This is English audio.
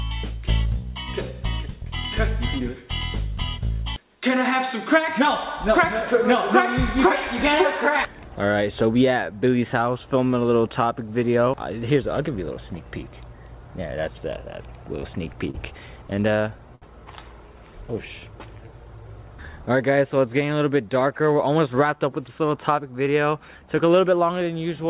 some crack? No, no, crack, no, no, crack, no, you, you, crack, can't, you can't have crack. All right, so we at Billy's house filming a little topic video. Uh, here's, I'll give you a little sneak peek. Yeah, that's that, that little sneak peek. And, uh, oh, sh. All right, guys, so it's getting a little bit darker. We're almost wrapped up with this little topic video. Took a little bit longer than usual,